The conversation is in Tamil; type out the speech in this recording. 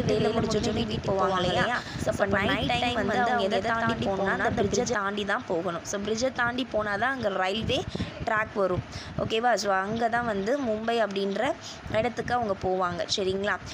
வேலை முடிஞ்சோடனே வீட்டுக்கு போவாங்க இல்லையா ஸோ அப்போ நைட் டைம் வந்து அவங்க எதை தாண்டி போகணுன்னா அந்த பிரிட்ஜை தாண்டி தான் போகணும் ஸோ பிரிட்ஜை தாண்டி போனால் தான் அங்கே ரயில்வே ட்ராக் வரும் ஓகேவா ஸோ அங்கே தான் வந்து மும்பை அப்படின்ற இடத்துக்கு அவங்க போவாங்க சரிங்களா